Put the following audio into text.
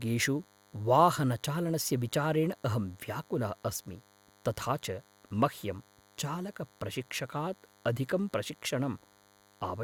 वाहनचालनस्य विचारेण अहं व्याकुलः अस्मि तथा च मह्यं चालकप्रशिक्षकात् अधिकं प्रशिक्षणम्